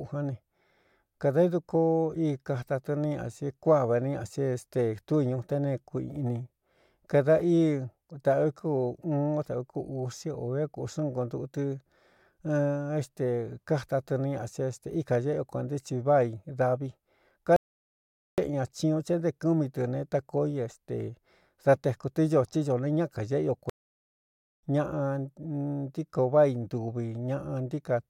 kúꞌján ne kadā ídukoo í káda tɨn nɨ ñsi kuá vani ñꞌx éste túñu te ne kuiꞌni kada í dāꞌvi kú u uun ó dēꞌá kú usí o vé kūꞌxɨn kontuꞌu tɨ n é xte káda tɨ nɨ ñaꞌsi ste íkañéꞌe o kuānté csi váā i dāvi kaneé ñéꞌe ña chiun tse é nte kɨ́mi tɨ ne takoo i éste da tekū tɨ́ ño tsí ño ne ñá kañéꞌe io ñaꞌa ntíkoo váꞌā i ntuvi ñaꞌa ntíka